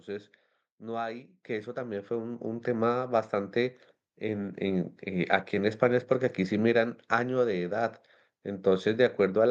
no hay, que eso también fue un, un tema bastante en, en, eh, aquí en España, es porque aquí sí miran año de edad, entonces de acuerdo al